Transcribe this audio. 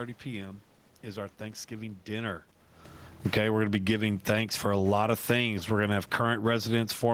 p.m. is our Thanksgiving dinner. Okay, we're going to be giving thanks for a lot of things. We're going to have current residents, former